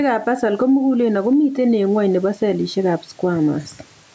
basal komukulen akomite neg' ng'ony nebo selishekab squamous